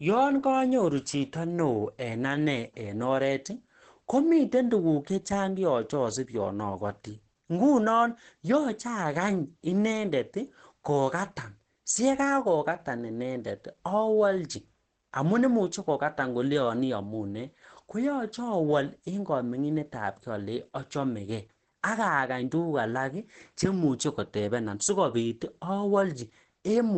Akanyii inendet kokataa ye kakokataa awalchi inendet akakany tuguk chetebenoo sawalchi atya